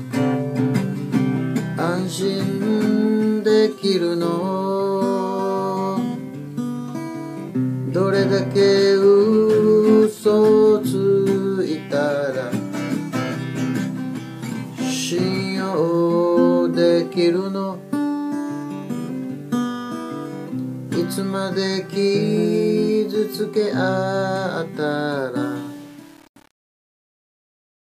安心できるのつまで傷つけあったら仲